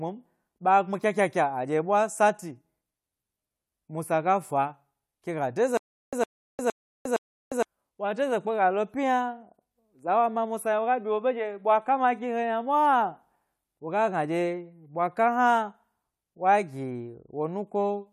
n, ɓa gbmi kya kya kya aɗye e bwa satė musa ga fa ke ga deze eo de ze kpe ga lo pyi yna za wo, musa yna woga byi wo ɓe dye. Bwaka ma gi he yna mwa? Woga gna dye ɓwa ka hna ɗye wa gi wo nuko